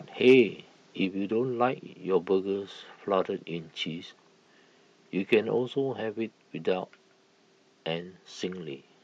hey if you don't like your burgers flooded in cheese you can also have IT without and singly